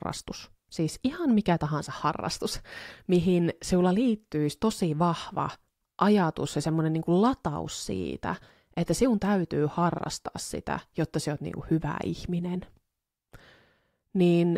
harrastus, siis ihan mikä tahansa harrastus, mihin seulla liittyisi tosi vahva ajatus ja semmoinen niin kuin lataus siitä, että sinun täytyy harrastaa sitä, jotta sinä olet niin kuin hyvä ihminen. Niin